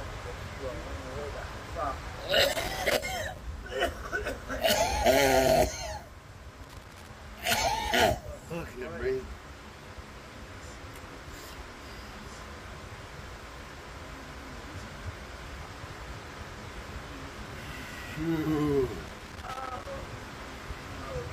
Oh. Look at breathe. Phew.